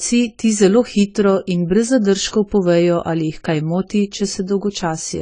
ti zelo hitro in brez zadržkov povejo, ali jih kaj moti, če se dolgočasijo